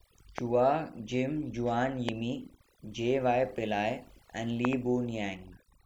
Chua Gim Guan Yimmy J Y Pillay and Lee Boon Yang